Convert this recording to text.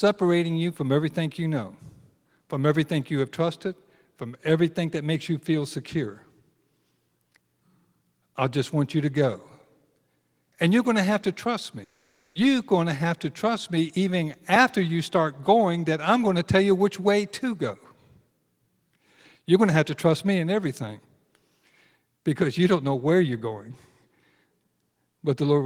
separating you from everything you know, from everything you have trusted, from everything that makes you feel secure. I just want you to go. And you're going to have to trust me. You're going to have to trust me even after you start going that I'm going to tell you which way to go. You're going to have to trust me in everything because you don't know where you're going. But the Lord